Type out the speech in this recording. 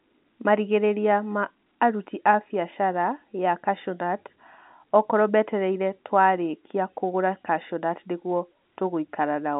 Marĩgĩrĩria ma aruti a biathara ya kaciũnati okorwo metereire twarĩkia kũgũra kaciũnuti nĩguo tũgũikara nao